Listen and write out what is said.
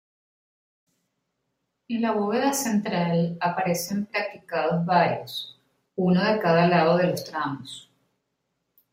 En la bóveda central, aparecen practicados varios, uno de cada lado de los tramos.